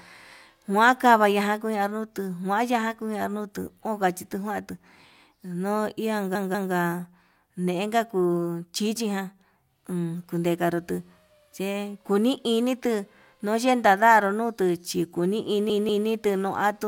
kuan vakaña kuñañutu juanya kuña ñutuu, onka chituu njuantu nuu ianka nenka kuu uu chichijan, uun kundekarutu che kuni inituu noye nadanru nutuu chikuni initu nuatu